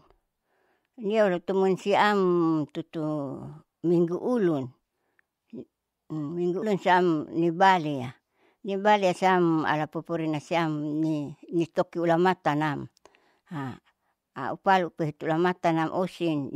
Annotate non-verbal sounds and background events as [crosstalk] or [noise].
niewa lutumun siam tutu minggu ulun minggu ulun siam nibalia nibalia siam ala pupurina siam ni nitokiulamatanam [hesitation] au palute pehetulamatanam osin